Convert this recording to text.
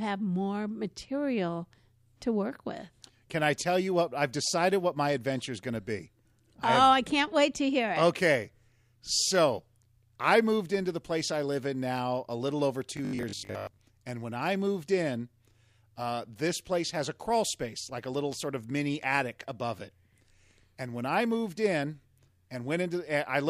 have more material to work with can I tell you what? I've decided what my adventure is going to be. Oh, I, I can't wait to hear it. Okay. So I moved into the place I live in now a little over two years ago. And when I moved in, uh, this place has a crawl space, like a little sort of mini attic above it. And when I moved in and went into, eh, I looked